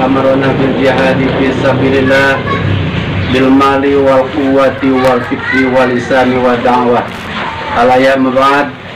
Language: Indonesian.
amarna bil jihadi fi sabilillah bil mali wal quwwati wal fikri wal lisani wa da'wah. Alaya mabad.